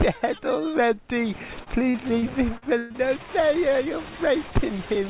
dead already. Please leave him alone, Sayama, you're raping him,